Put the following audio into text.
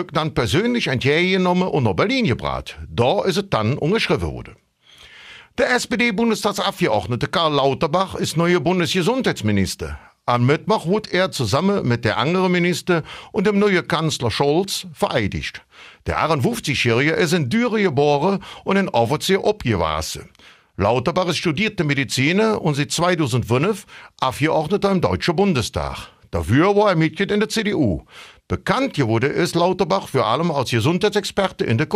dann persönlich entgegengenommen und nach Berlin gebracht. Da ist es dann umgeschrieben worden. Der SPD-Bundestagsabgeordnete Karl Lauterbach ist neuer Bundesgesundheitsminister. Am Mittwoch wurde er zusammen mit der anderen Minister und dem neuen Kanzler Scholz vereidigt. Der 51 jährige ist in Düren geboren und in Overzee abgewachsen. Lauterbach ist studierte Mediziner und seit 2005 Abgeordneter im Deutschen Bundestag. Dafür war er Mitglied in der CDU. Bekannt wurde ist Lauterbach vor allem als Gesundheitsexperte in der